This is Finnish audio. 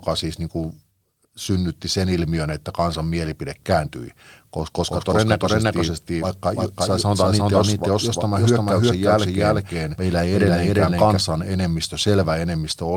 siis niin kuin synnytti sen ilmiön, että kansan mielipide kääntyi, koska todennäköisesti vaikka sanotaan niin, että jos, jos tämän hyökkäyksen jälkeen meillä ei edelleenkään kansan enemmistö, selvä enemmistö